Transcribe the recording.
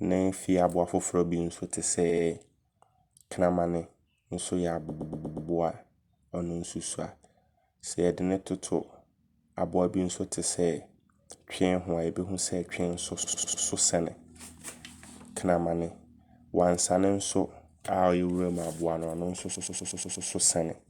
Ne fie aboa foforɔ nso bi tesɛ kramane nso yɛ aboa a Ɔno nso sua. Sɛ yɛde no toto aboa bi nso tesɛ Twe ho a, yɛbɛhu sɛ ɔno nso so sene kramane. Wansane nso a ɔyɛ wuram aboa no, ɔno nso so sene